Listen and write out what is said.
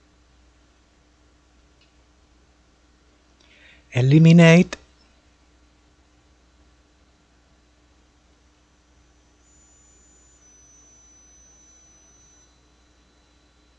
Eliminate